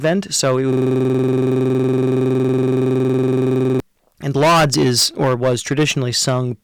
Advent, so it would And Lauds is or was traditionally sung